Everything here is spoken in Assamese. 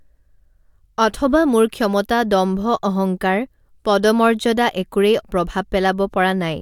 অথবা মোৰ ক্ষমতা দম্ভ অহংকাৰ পদমৰ্যদা একোৰেই প্ৰভাৱ পেলাব পৰা নাই